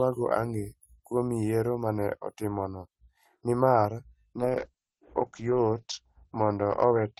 oyuago ang'e kuom yiero ma ne otimono, nimar ne ok yot mondo owe